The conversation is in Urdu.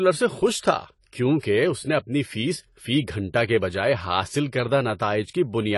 سے خوش تھا کیونکہ اس نے اپنی فیس فی گھنٹہ کے بجائے حاصل کردہ نتائج کی